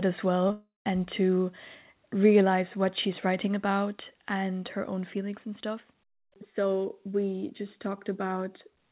as well and to realize what she's writing about and her own feelings and stuff. So we just talked about